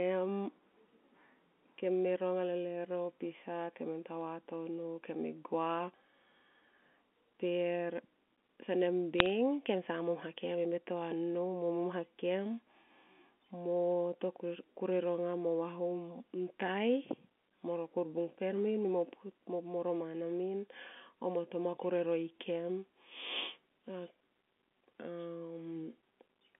kem. Kem me ronga lo lero pisa keme pu tanga vatono kem me gua senem mbeng kemsa mom he kem yo me to annou mo mom hakem mo to kur e ronga mo vaho mtai mo ro kur bungper min mo pu mo ro mana min o motoma kur e roi kem. a